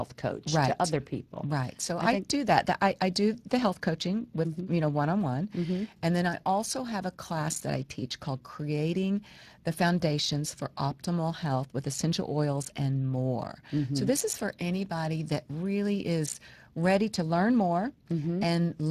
health coach right. to other people. Right. So I, I do that. that I, I do the health coaching with mm-hmm. you know one on one, and then I also have a class that I teach called Creating the Foundations for Optimal Health with Essential Oils and More. Mm-hmm. So this is for anybody that really is ready to learn more mm-hmm. and